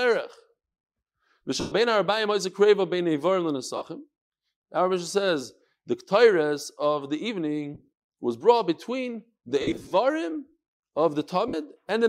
Berach. Mishal Bein Our Mishnah says the k'tayres of the evening was brought between the Ivarim of the Tamid and the